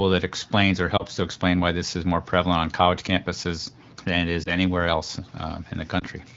that explains or helps to explain why this is more prevalent on college campuses than it is anywhere else uh, in the country.